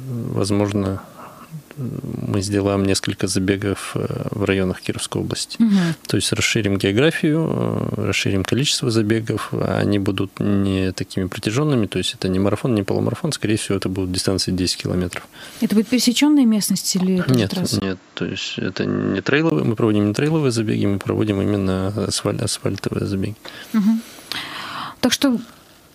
возможно, сделаем несколько забегов э, в районах Кировской области. Угу. То есть расширим географию, э, расширим количество забегов. Они будут не такими протяженными, то есть это не марафон, не полумарафон, скорее всего, это будут дистанции 10 километров. Это будет пересеченная местность или это Нет, трасса? нет, то есть это не трейловые, мы проводим не трейловые забеги, мы проводим именно асфаль, асфальтовые забеги. Угу. Так что